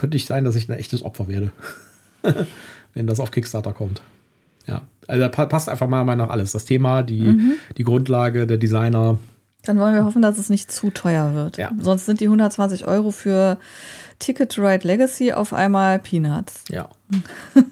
könnte ich sein, dass ich ein echtes Opfer werde, wenn das auf Kickstarter kommt. Ja, also da passt einfach mal nach alles. Das Thema, die, mhm. die Grundlage, der Designer. Dann wollen wir hoffen, dass es nicht zu teuer wird. Ja. Sonst sind die 120 Euro für Ticket to Ride Legacy auf einmal Peanuts. Ja,